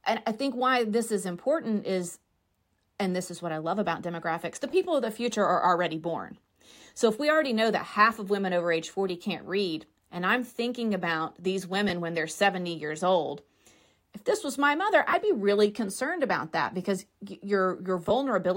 and I think why this is important is, and this is what I love about demographics, the people of the future are already born. So if we already know that half of women over age 40 can't read, and I'm thinking about these women when they're 70 years old, if this was my mother, I'd be really concerned about that because your your vulnerability